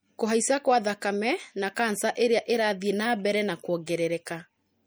kũhaica kwa thakame na canca ĩrĩa ĩrathie na mbere na kwongerereka